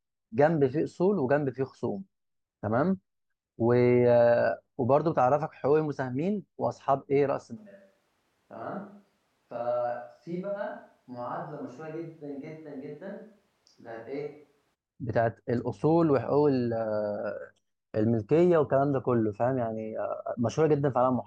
جنب فيه اصول وجنب فيه خصوم تمام و... آه، وبرضه بتعرفك حقوق المساهمين واصحاب ايه راس المال تمام ففي بقى معادله مشهوره جدا جدا جدا بتاعت ايه بتاعت الاصول وحقوق ال- آه، الملكيه والكلام ده كله فاهم يعني آه، مشهوره جدا في عالم